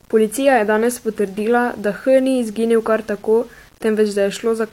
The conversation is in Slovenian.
Policija je danes potrdila, da H ni izginil kar tako, temveč da je šlo za